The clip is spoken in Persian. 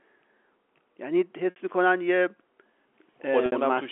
یعنی حس میکنن یه خودمون